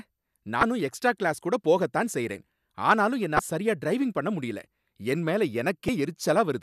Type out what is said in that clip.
நானும் extra class கூட போக தான் செய்றேன், ஆனாலும் என்னால சரியா டிரைவிங் பண்ண முடியல, என் மேல எனக்கே எரிச்சலா வருது